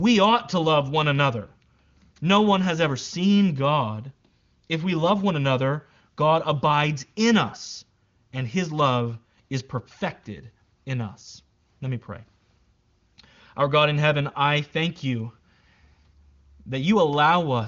we ought to love one another. No one has ever seen God. If we love one another, God abides in us, and his love is perfected in us. Let me pray. Our God in heaven, I thank you that you allow